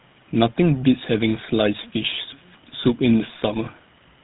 Nothing Beats having Sliced Fish Soup in The Summer